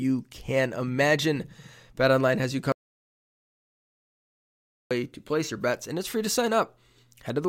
you can imagine. BetOnline has you covered way to place your bets, and it's free to sign up. Head to the